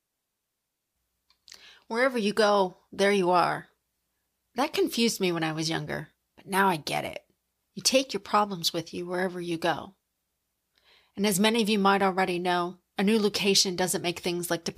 Wherever you go, there you are. That confused me when I was younger, but now I get it. You take your problems with you wherever you go. And as many of you might already know, a new location doesn't make things like